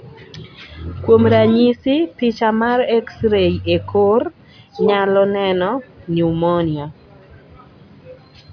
Kuom ranyisi picha mar x-ray ekor nyalo neno pneumonia.